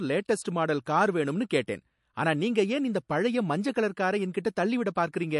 Latest model car வேணும்னு கேட்டேன், ஆனா நீங்க ஏன் இந்த பழைய மஞ்ச கலர் கார என்கிட்ட தள்ளி விட பார்க்கறீங்க?